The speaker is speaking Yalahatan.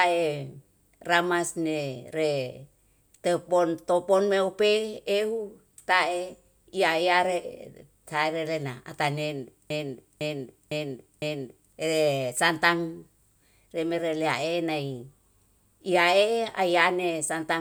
tae ramas ne re teupon topon me upe ehu ta'e iya yare taere rena ata nen santang lemere lea nai iyae ayane santang